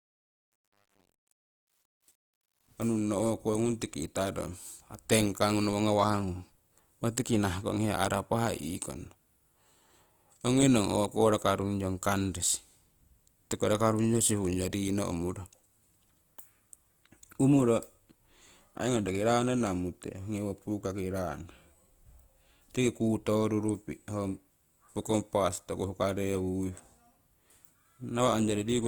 tuutuh noii ngawa ronoki onunu oko ngung tiki itowarong tanka nowo ngawahgung impa tiki nahahkong hewa aarapah i'kono. Ongi nong o'ko rakarungyong kandesi tiko rakarungyo sihungyo riino umurong umuro ai ngoni roki rannonang muute tiki ongi bukaki ranno tii kutorupiih ong pookong parts toku hukarewuuyu nawah ongyori riku